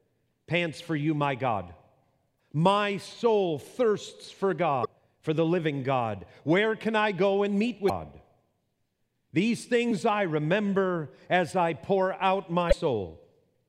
pants for you, my God. My soul thirsts for God, for the living God. Where can I go and meet with God? These things I remember as I pour out my soul.